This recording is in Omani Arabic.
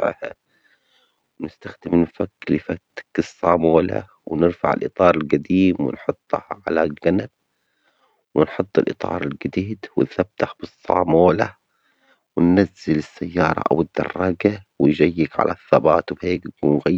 نستخدم المفك نفكك الصامولة ونرفع الاطار الجديم ونحطه على جنب، ونحط الاطار الجديد ونفتح بالصامولة وننزل السيارة او الدراجة وجيك على الثبات وهيك بنكون